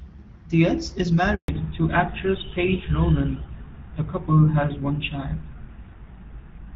Dietz is married to actress Paige Rowland; the couple has one child.